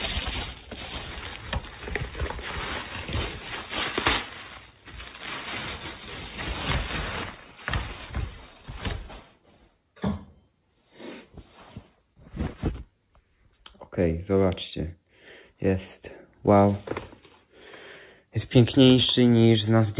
Ok, zobaczcie. Jest. Wow. Jest piękniejszy niż na